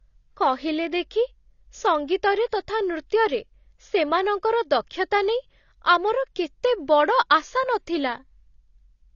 କହିଲେ ଦେଖି, ସଙ୍ଗୀତରେ ତଥା ନୃତ୍ୟରେ ସେମାନଙ୍କର ଦକ୍ଷତା ନେଇ ଆମର କେତେ ବଡ଼ ଆଶା ନଥିଲା!